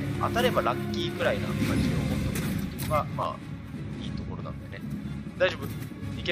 ね当たればラッキーくらいな感じで思っておくのがまあいいところなんだよね大丈夫いけ